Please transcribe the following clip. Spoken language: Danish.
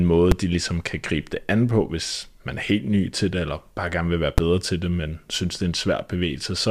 måde, de ligesom kan gribe det an på, hvis man er helt ny til det, eller bare gerne vil være bedre til det, men synes, det er en svær bevægelse,